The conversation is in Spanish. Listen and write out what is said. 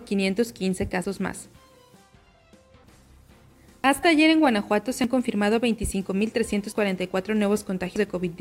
515 casos más. Hasta ayer en Guanajuato se han confirmado 25.344 nuevos contagios de